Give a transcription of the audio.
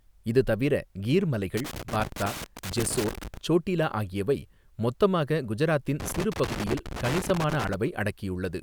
இது தவிர கீர் மலைகள், பார்தா, ஜெஸ்ஸோர், சோட்டிலா ஆகியவை மொத்தமாக குஜராத்தின் சிறு பகுதியில் கணிசமான அளவை அடக்கியுள்ளது.